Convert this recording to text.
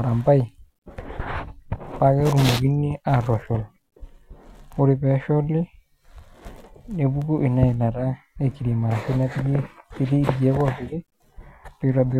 airambai paa ketumokini aatosho, ore pee esholi nepuku ina ilata ecraem ake ketii irkeek oopiki nitobiru